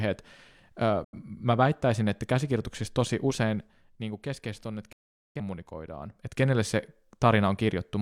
mä väittäisin, että käsikirjoituksissa tosi usein niin kuin keskeistä on, että kommunikoidaan, että kenelle se tarina on kirjoittu.